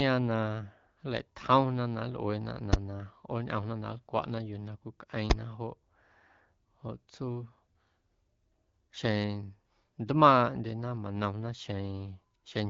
tsꞌiaaⁿ na nlatjomna na nlꞌueena ꞌnaⁿ na ꞌooñꞌomna na nlcwaꞌna yuu na cwicꞌeeⁿna joꞌ joꞌ tsuu xjeⁿ ntmaaⁿꞌndyena manomna xjeⁿ